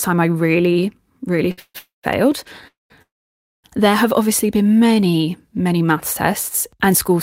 time I really, really failed. There have obviously been many, many maths tests and school